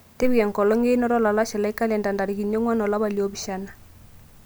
tipika enkolong einoto olalashe lai kalenda ntarikini onguan olapa liopishana